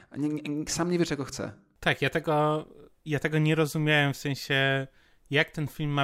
nie, nie, sam nie wie, czego chce. Tak, ja tego, ja tego nie rozumiałem w sensie, jak ten film ma